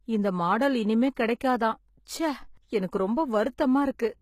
இந்த மாடல் இனிமேல் கிடைக்காதாம். ச்ச. எனக்கு ரொம்ப வருத்தமா இருக்கு.